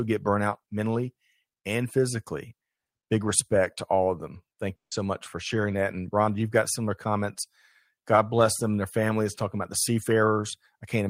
get burnout mentally and physically. Big respect to all of them. Thank so much for sharing that. And Ron, you've got similar comments God bless them and their families. Talking about the seafarers, I can't